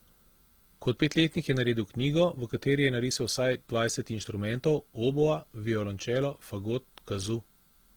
Kot petletnik je naredil knjigo, v kateri je narisal vsaj dvajset inštrumentov, oboa, violončelo, fagot, kazu ...